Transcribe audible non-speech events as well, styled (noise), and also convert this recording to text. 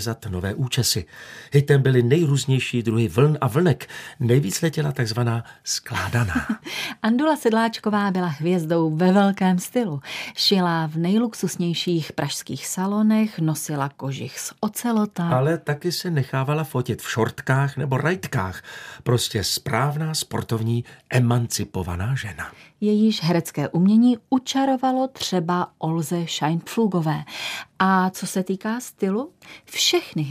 nové účesy. Hitem byly nejrůznější druhy vln a vlnek. Nejvíc letěla takzvaná skládaná. (laughs) Andula Sedláčková byla hvězdou ve velkém stylu. Šila v nejluxusnějších pražských salonech džínech, nosila kožich z ocelota. Ale taky se nechávala fotit v šortkách nebo rajtkách. Prostě správná sportovní emancipovaná žena. Jejíž herecké umění učarovalo třeba Olze Scheinpflugové. A co se týká stylu, všechny